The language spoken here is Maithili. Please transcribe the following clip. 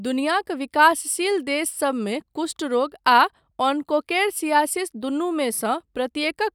दुनियाक विकासशील देशसबमे कुष्ठ रोग आ ओन्कोकेरसियासिस दुनुमे सँ प्रत्येकक